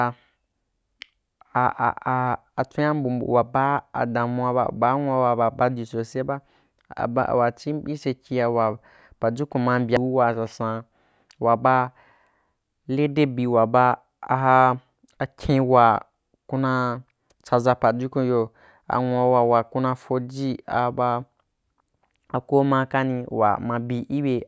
atdwina mbumbu wa baa a damuwa ba, baa nwu awa wa bodi sose ba a ba wa chi itsekiya wa pajukun ma mbya du wuwa sansan'a wa ba le debī wa ba a a akyin wa kuna tsaʒa pajukun yo anwuawa wa kuna fojia baa ko ma kani wa bi ibe